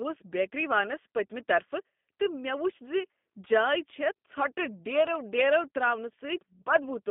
گوس بیکری وانس پٔتۍمہ طرفہٕ تہٕ مےٚ وچھ ز یہ جاے چھےٚ ژھۄٹہ ڈیرو ڈیرو ترٛاونہٕ سۭتۍ بدبو